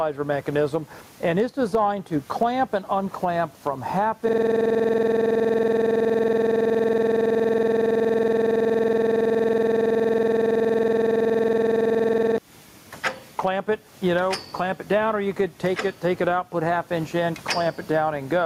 mechanism, and it's designed to clamp and unclamp from half clamp it, you know, clamp it down, or you could take it, take it out, put half inch in, clamp it down, and